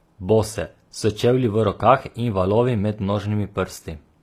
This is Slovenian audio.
Bose, s čevlji v rokah in valovi med nožnimi prsti.